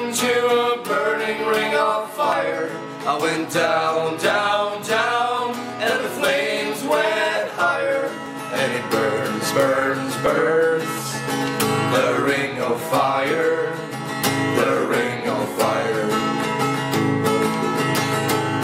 a burning ring of fire I went down, down, down And the flames went higher And it burns, burns, burns The ring of fire